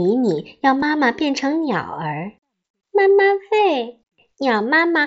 米米要妈妈变成鸟儿，妈妈喂鸟妈妈